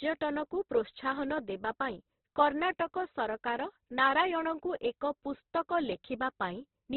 ପର୍ଯ୍ୟଟନକୁ ପ୍ରୋତ୍ସାହନ ଦେବା ପାଇଁ କର୍ଣ୍ଣାଟକ ସରକାର ନାରାୟଣଙ୍କୁ ଏକ ପୁସ୍ତକ ଲେଖିବା ପାଇଁ